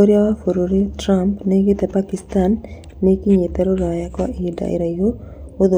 wa bũrũri Trump nĩoigĩte Pakistan nĩkinyĩte Rũraya kwa ihinda iraya